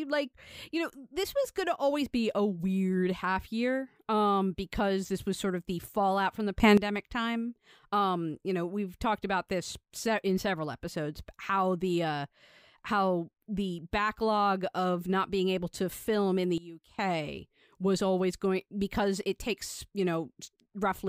like you know this was going to always be a weird half year. Um, because this was sort of the fallout from the pandemic time. Um, you know we've talked about this se- in several episodes how the uh how the backlog of not being able to film in the UK was always going because it takes you know roughly